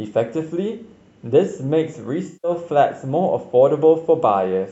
effectively this makes resale flats more affordable for buyers